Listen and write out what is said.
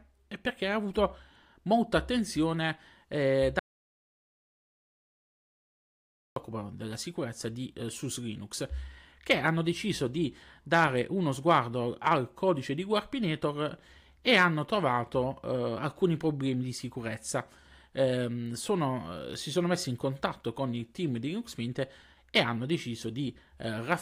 Perché ha avuto molta attenzione eh, da occupano della sicurezza di eh, SUS Linux, che hanno deciso di dare uno sguardo al codice di Warpinator eh, e hanno trovato eh, alcuni problemi di sicurezza ehm, sono, eh, si sono messi in contatto con il team di Linux Mint e hanno deciso di eh,